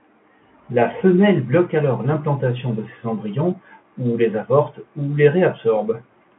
La femelle bloque alors l'implantation de ses embryons, ou les avorte, ou les réabsorbe.